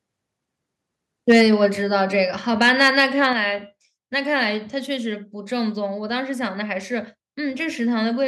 对，我知道这个。好吧，那那看来，那看来它确实不正宗。我当时想的还是，嗯，这食堂的桂